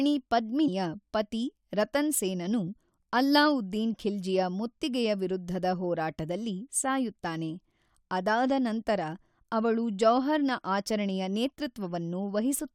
ಪದ್ಮಿನಿಯ ಪತಿ ರತನ್ ಸೇನನು ಅಲ್ಲಾವುದ್ದೀನ್ ಖಿಲ್ಜಿಯ ಮುತ್ತಿಗೆಯ ವಿರುದ್ಧದ ಹೋರಾಟದಲ್ಲಿ ಸಾಯುತ್ತಾನೆ, ಅದಾದ ನಂತರ ಅವಳು ಜೌಹರ್‌ನ ಆಚರಣೆಯ ನೇತೃತ್ವವನ್ನು ವಹಿಸುತ್ತಾಳೆ.